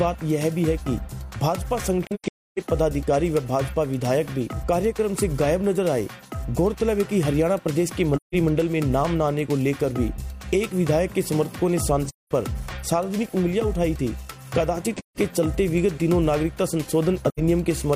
बात यह भी है कि भाजपा संगठन के बड़े पदाधिकारी व भाजपा विधायक भी कार्यक्रम से गायब नजर आए गौरतलब है की हरियाणा प्रदेश के मंत्रिमंडल में नाम न आने को लेकर भी एक विधायक के समर्थकों ने सांसद पर सार्वजनिक उंगलियां उठाई थी कदाचित इसके चलते विगत दिनों नागरिकता संशोधन अधिनियम के